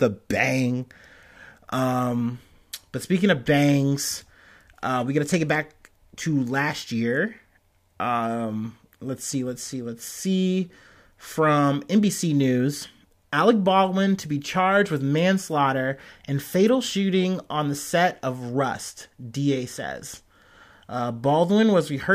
a bang. Um, but speaking of bangs, uh, we got to take it back to last year. Um, let's see, let's see, let's see. From NBC News Alec Baldwin to be charged with manslaughter and fatal shooting on the set of Rust, DA says. Uh, Baldwin was